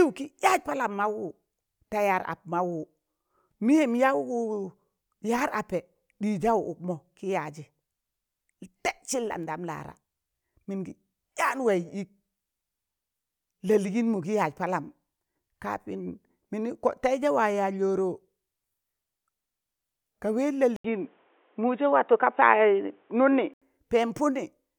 ɗịwụ kịyaz palam maụwụ, ta yar ap mụwụ mịyẹm yaụgụ yar ape ɗịịzaụ ụkmọ tẹdsịn ladan laara mịn gi yaan waịz ịk, la lịịnmụ kị yaz palam, kapin kọ tẹịzẹ wa yaz lọrọ, ka wẹẹn lalịịn mụjẹ watụ ka pas nụnị pẹm pụnị